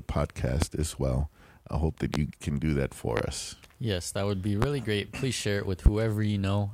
podcast as well, I hope that you can do that for us. Yes, that would be really great. Please share it with whoever you know,